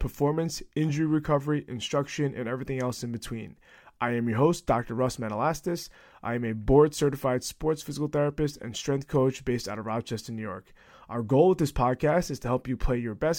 performance, injury recovery, instruction, and everything else in between. I am your host, Dr. Russ Manalastas. I am a board certified sports physical therapist and strength coach based out of Rochester, New York. Our goal with this podcast is to help you play your best